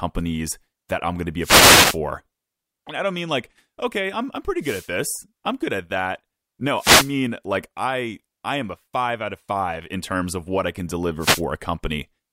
companies that I'm going to be applying for? And I don't mean like, okay, I'm, I'm pretty good at this, I'm good at that. No, I mean like I I am a five out of five in terms of what I can deliver for a company.